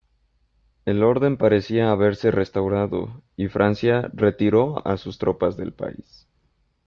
El orden parecía haberse restaurado, y Francia retiró a sus tropas del país.